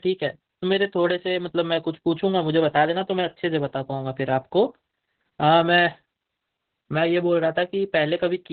ठीक है तो मेरे थोड़े से मतलब मैं कुछ पूछूंगा मुझे बता देना तो मैं अच्छे से बता पाऊंगा फिर आपको हाँ मैं मैं ये बोल रहा था कि पहले कभी